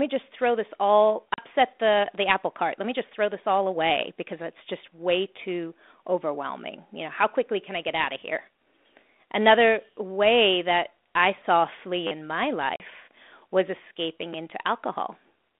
me just throw this all, upset the, the apple cart. Let me just throw this all away because it's just way too overwhelming. You know, how quickly can I get out of here? Another way that I saw flee in my life was escaping into alcohol